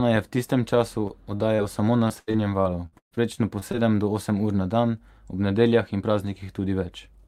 je v tistem času oddajal samo na srednjem valu, povprečno po sedem do osem ur na dan, ob nedeljah in praznikih tudi več.